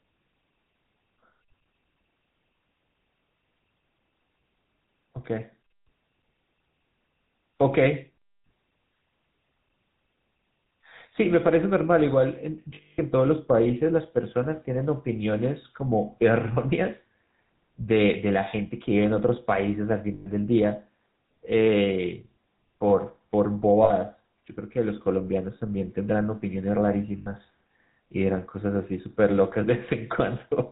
Ok, ok. Sí, me parece normal. Igual, en- yo en todos los países las personas tienen opiniones como erróneas de, de la gente que vive en otros países al final del día. eh, por, por bobadas. Yo creo que los colombianos también tendrán opiniones rarísimas y dirán cosas así súper locas de vez en cuando.